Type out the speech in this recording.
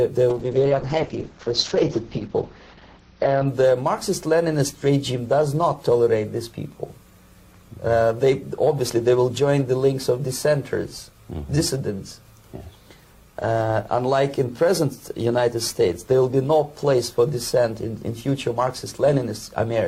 they, will be very unhappy, frustrated people. And the Marxist-Leninist regime does not tolerate these people. Uh, they obviously they will join the links of dissenters, mm -hmm. dissidents. Uh, unlike in present United States, there will be no place for dissent in, in future Marxist-Leninist America.